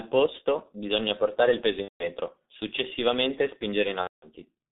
posto" bisogna portare il peso indietro, successivamente spingere in avanti.